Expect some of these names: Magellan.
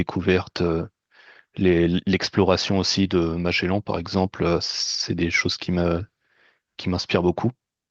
découvertes, euh, les- l'exploration aussi de Magellan, par exemple, euh, c'est des choses qui me, qui m'inspirent beaucoup,